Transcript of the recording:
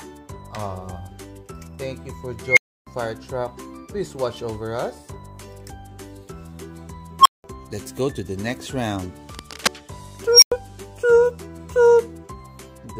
Ah, thank you for joining Fire Trap. Please watch over us. Let's go to the next round. The